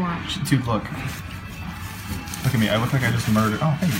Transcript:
want? Dude, look. Look at me. I look like I just murdered. Oh, thank